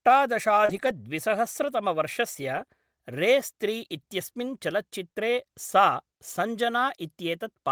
अष्टादशाधिकद्विसहस्रतमवर्षस्य race त्रि इत्यस्मिन् चलच्चित्रे सा सञ्जना इत्येतत्पात्रम्